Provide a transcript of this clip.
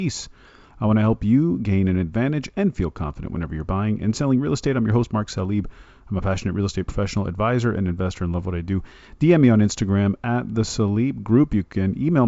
I want to help you gain an advantage and feel confident whenever you're buying and selling real estate. I'm your host, Mark Salib. I'm a passionate real estate professional, advisor, and investor and love what I do. DM me on Instagram at the Salib Group. You can email